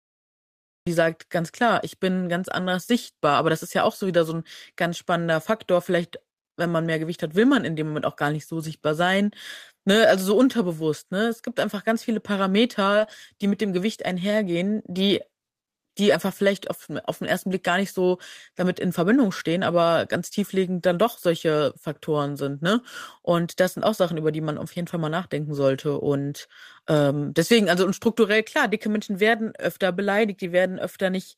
die sagt ganz klar, ich bin ganz anders sichtbar. Aber das ist ja auch so wieder so ein ganz spannender Faktor. Vielleicht, wenn man mehr Gewicht hat, will man in dem Moment auch gar nicht so sichtbar sein. Ne? Also so unterbewusst. Ne? Es gibt einfach ganz viele Parameter, die mit dem Gewicht einhergehen, die die einfach vielleicht auf, auf den ersten Blick gar nicht so damit in Verbindung stehen, aber ganz tiefliegend dann doch solche Faktoren sind. Ne? Und das sind auch Sachen, über die man auf jeden Fall mal nachdenken sollte. Und ähm, deswegen, also und strukturell klar, dicke Menschen werden öfter beleidigt, die werden öfter nicht